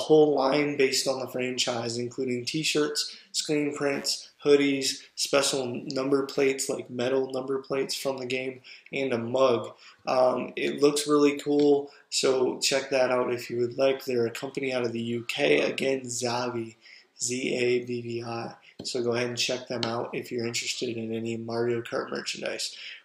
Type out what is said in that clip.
whole line based on the franchise, including t shirts, screen prints, hoodies, special number plates, like metal number plates from the game, and a mug. Um, it looks really cool, so check that out if you would like. They're a company out of the UK, again, Zavvi, Z A V V I. So go ahead and check them out if you're interested in any Mario Kart merchandise.